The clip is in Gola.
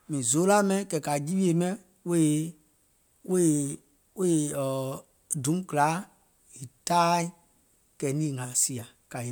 mìŋ zoolȧ bɛìŋ kɛ̀ kȧ jiwiè ɓɛìŋ wèè wèè wèè wèè wèè duùm kìlaȧ è taai kɛ̀ nìì ngȧȧ sìȧ kȧ